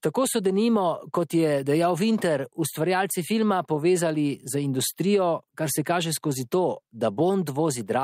Tako so se denimo, kot je dejal Vinter, ustvarjalci filma povezali z industrijo, kar se kaže skozi to, da Bond vozi